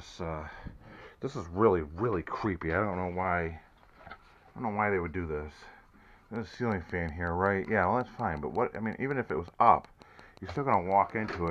this, uh, this is really, really creepy. I don't know why, I don't know why they would do this. There's a ceiling fan here, right? Yeah, well, that's fine. But what, I mean, even if it was up, you're still going to walk into